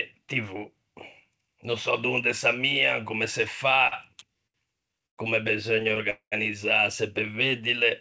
TV. No sò donde se ammian, comme se fa, comme beseugna organizzâse pe veddile.